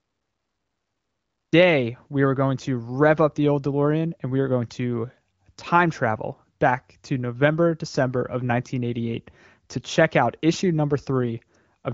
Today, we are going to rev up the old DeLorean and we are going to time travel back to November, December of 1988 to check out issue number three of